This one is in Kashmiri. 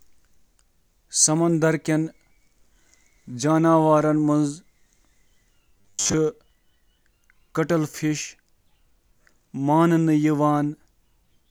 سیفلوپوڈز، مولسکن ہنٛد اکھ گروپ یتھ منٛز آکٹوپس، سکویڈز، تہٕ کٹل فش شٲمل چِھ،